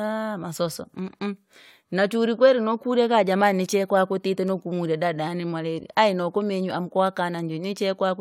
masoso uh uh, nachuri kweri nokurya kaa jamani ni chee kwa kutite nakumurya dada yani mwala heri ayi nokomenyu amu kwa kana jii niche